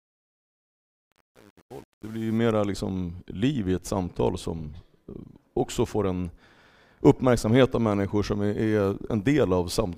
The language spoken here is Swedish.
Det blir en annan grej att prata inför folk. Det blir ju mera liksom liv i ett samtal som också får en uppmärksamhet av människor som är en del av samtalet.